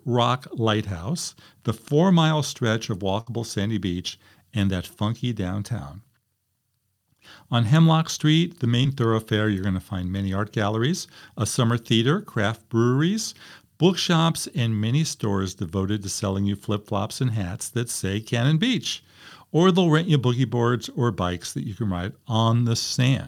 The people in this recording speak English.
Rock Lighthouse, the four mile stretch of walkable sandy beach, and that funky downtown. On Hemlock Street, the main thoroughfare, you're going to find many art galleries, a summer theater, craft breweries, bookshops, and many stores devoted to selling you flip flops and hats that say Cannon Beach. Or they'll rent you boogie boards or bikes that you can ride on the sand